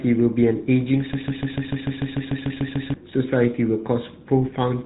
will be an ageing society will cause profound